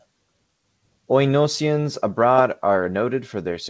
Oinoussians abroad are noted for their